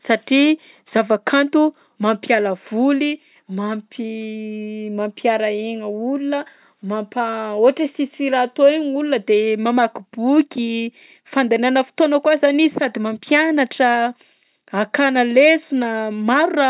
satria zava-kanto mampiala voly, mampi- mampiara aigna olona, mampa- ohatra hoe sisy raha atao igny olona de mamaky boky, fandaniana fotoana koa zany izy sady mampianatra, hakana lesona, maro raha